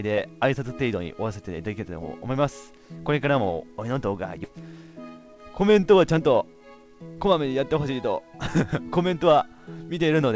で挨拶程度に終わらせていただけたと思います。これからも俺の動画よコメントはちゃんとこまめにやってほしいと コメントは見ているの